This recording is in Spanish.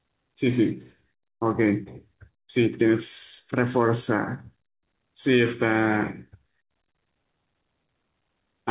Sí, sí. Ok. Sí, tienes reforzar. Sí, está.